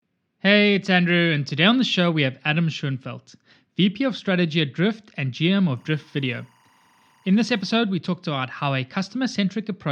Hey, it's Andrew, and today on the show we have Adam Schoenfeld, VP of Strategy at Drift and GM of Drift Video. In this episode, we talked about how a customer centric